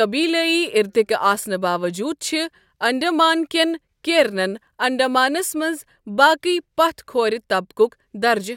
قبیلٲیی اِرتِكہٕ آسنہٕ باووٚجوٗد چھِ انڈیمانٕ كین کیرنن انڈمانس منٛز باقٕیے پَتھ کھورِطَبقک درجہٕ